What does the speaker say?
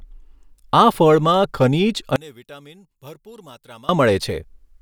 આ ફળમાં, ખનીજ અને વિટામીન ભરપૂર માત્રામાં મળે છે.